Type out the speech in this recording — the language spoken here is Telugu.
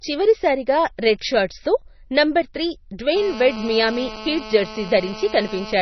చివరిసారిగా రెడ్ షార్ట్స్తో number three Dwyane Wade Miami Heat jersey ధరించి కనిపించాడు.